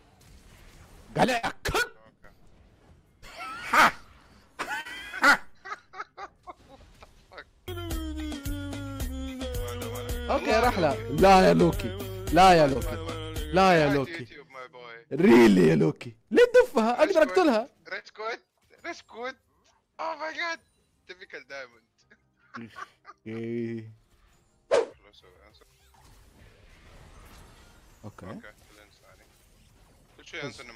اوكي راح لا لا يا لوكي لا يا لوكي لا يا لوكي ريلي يا لوكي ليه تدفها اقدر اقتلها ريسكوت ريسكوت اوه ماي جاد تبيكال دايموند اوكي كل شوي انسى انه